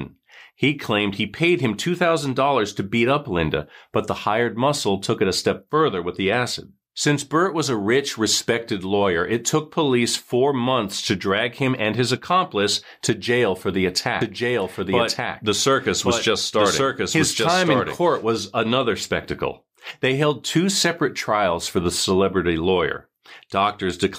He claimed he paid him $2,000 to beat up Linda, but the hired muscle took it a step further with the acid. Since Burt was a rich, respected lawyer, it took police four months to drag him and his accomplice to jail for the attack. But the circus was just starting. His time in court was another spectacle. They held two separate trials for the celebrity lawyer. Doctors